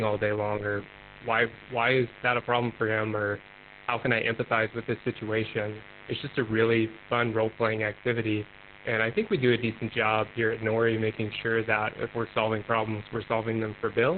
all day long, or why why is that a problem for him, or how can I empathize with this situation? It's just a really fun role playing activity. And I think we do a decent job here at Nori making sure that if we're solving problems, we're solving them for Bill